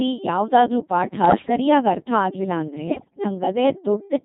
ಯಾವ್ದಾದ್ರೂ ಪಾಠ ಸರ್ಯಾಗ್ ಅರ್ಥ ಆಗ್ಲಿಲ್ಲ ಅಂದ್ರೆ ನಂಗದೇ ದೊಡ್ಡ್‌